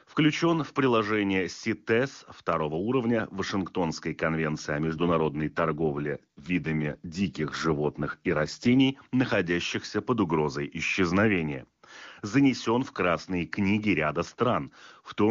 включен в приложение CITES второго уровня Вашингтонской конвенции о международной торговле видами диких животных и растений, находящихся под угрозой исчезновения занесен в красные книги ряда стран, в том